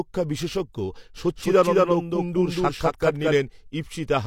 বিশেষজ্ঞ সচ্চিদানন্দ কুণ্ডুর সাক্ষাত্কার নিলেন ঈপ্সিতা